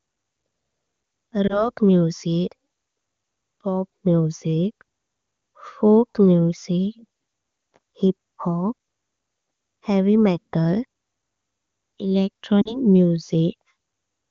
रॉक संगीत, पॉप संगीत, फोक संगीत। Hip hop, heavy metal, electronic संगीत।